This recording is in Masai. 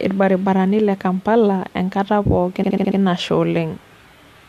ilbaribarani le Kampala enkata pookin nasha oleng.